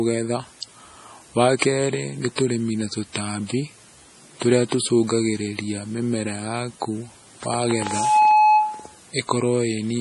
kũgetha. Wakerĩ nĩ tũrĩmi na tũtambi, tũrĩa tũcũngagĩrĩria mĩmera yaku wagetha ĩkorwo ĩ